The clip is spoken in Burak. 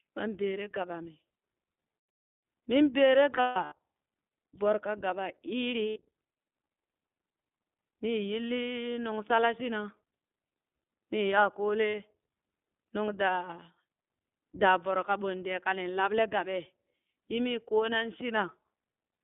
ɓan beere gaba mi, min beere gaba, voro ka gaban iiri, mi yilli nung shala shina, mi yaa koolee nung daa daa voro kaɓon dee kanin laɓale gabee, yi mii koonan shina,